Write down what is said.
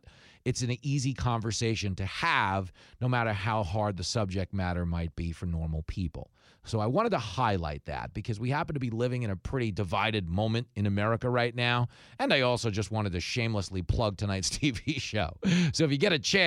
it's an easy conversation to have, no matter how hard the subject matter might be for normal people. So I wanted to highlight that because we happen to be living in a pretty divided moment in America right now. And I also just wanted to shamelessly plug tonight's TV show. So if you get a